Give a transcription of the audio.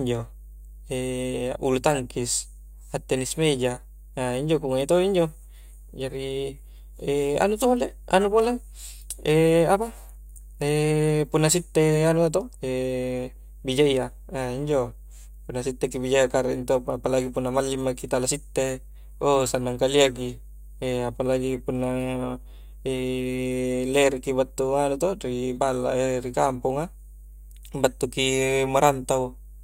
injo, bulutangkis a tenis meja a injo kungai todo injo, jari anu to anu pole apa punna sitte anua toh bijayya a injo punna sitte ki bijayya kare intua apalagi punna malling maki tala sitte, o sannang kalia ki, apalagi punna lereki battu anu to ri ballak, rikampong a, battuki merantau